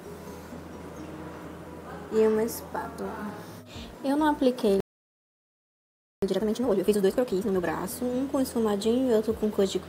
e uma espátula. Eu não apliquei ele diretamente no olho, eu fiz os dois croquis no meu braço, um com esfumadinho e outro com cut